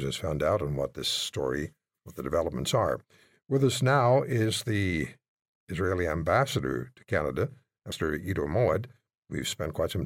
has found out and what this story, what the developments are. With us now is the Israeli ambassador to Canada, Esther Iddo Moed. We've spent quite some